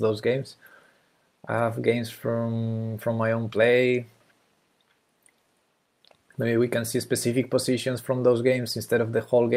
those games. I have games from from my own play. Maybe we can see specific positions from those games instead of the whole